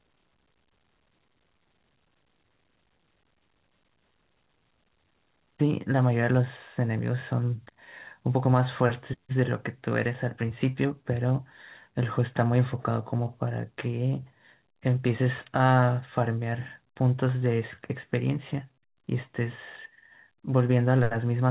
Sí, la mayoría de los enemigos son un poco más fuertes de lo que tú eres al principio, pero el juego está muy enfocado como para que empieces a farmear puntos de ex- experiencia y estés volviendo a las mismas